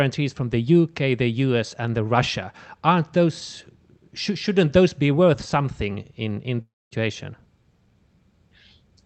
guarantees from the UK, the US, and the Russia. Aren't those sh- shouldn't those be worth something in, in situation?